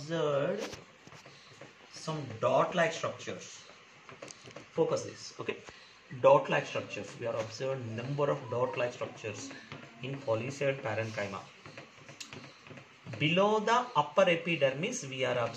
observed some dot-like structures. Focus this, okay? Dot-like structures. We are observed number of dot-like structures in palisade parenchyma. Below the upper epidermis, we are